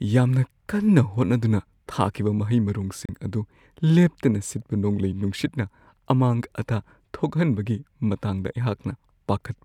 ꯌꯥꯝꯅ ꯀꯟꯅ ꯍꯣꯠꯅꯗꯨꯅ ꯊꯥꯈꯤꯕ ꯃꯍꯩ-ꯃꯔꯣꯡꯁꯤꯡ ꯑꯗꯨ ꯂꯦꯞꯇꯅ ꯁꯤꯠꯄ ꯅꯣꯡꯂꯩ-ꯅꯨꯡꯁꯤꯠꯅ ꯑꯃꯥꯡ-ꯑꯇꯥ ꯊꯣꯛꯍꯟꯕꯒꯤ ꯃꯇꯥꯡꯗ ꯑꯩꯍꯥꯛꯅ ꯄꯥꯈꯠꯄ